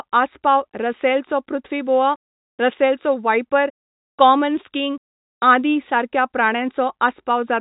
आस्पाव रसेलाचो पृथ्वी बोआ, रसेलचो वाइपर, कॉमन स्किंक आदी सारक्या प्राण्यांचो आस्पाव जाता.